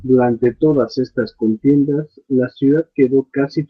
Durante todas estas contiendas, la ciudad quedó casi